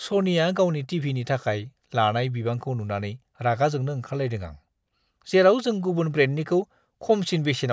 सनिया गावनि टि.भि.नि थाखाय लानाय बिबांखौ नुनानै रागा जोंनो ओंखारलायदों आं जेराव नों गुबुन ब्रेन्डनिखौ खमसिन बेसेनावनो